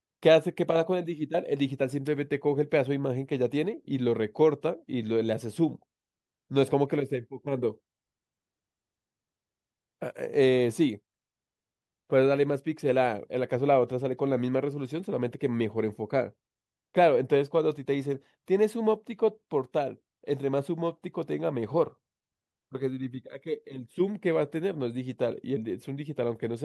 ¿Qué hace? ¿Qué pasa con el digital? El digital simplemente coge el pedazo de imagen que ya tiene y lo recorta y lo- le hace zoom. No es como que lo esté enfocando. Ah, eh, eh, sí, puedes darle más pixel a, en el caso la otra sale con la misma resolución, solamente que mejor enfocada. Claro, entonces cuando a ti te dicen, tienes zoom óptico por tal, entre más zoom óptico tenga, mejor. Lo que significa que el zoom que va a tener no es digital. Y el de- zoom digital, aunque no sea